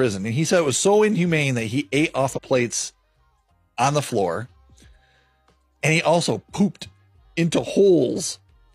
prison. And he said it was so inhumane that he ate off plates on the floor. And he also pooped into holes